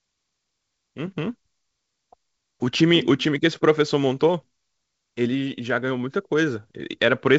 Uhum. O time, o time que esse professor montou, ele já ganhou muita coisa. Ele- Era por esse